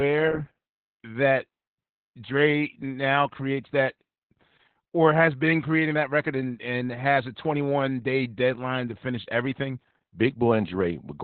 aware that Dre now creates that or has been creating that record and, and has a 21 day deadline to finish everything? Big Boy and Dre were